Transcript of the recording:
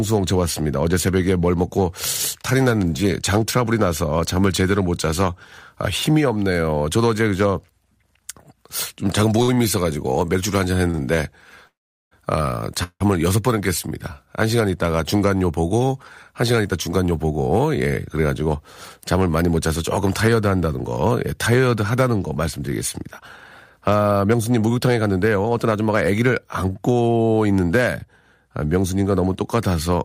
명수홍 좋았습니다. 어제 새벽에 뭘 먹고 탈이 났는지 장 트러블이 나서 잠을 제대로 못 자서 아, 힘이 없네요. 저도 어제 그저 좀 작은 모임이 있어가지고 맥주를 한잔 했는데 아, 잠을 여섯 번은 깼습니다. 한 시간 있다가 중간요 보고, 한 시간 있다 중간요 보고, 예, 그래가지고 잠을 많이 못 자서 조금 타이어드 한다는 거, 예, 타이어드 하다는 거 말씀드리겠습니다. 아, 명수님 목욕탕에 갔는데요. 어떤 아줌마가 아기를 안고 있는데 아, 명수님과 너무 똑같아서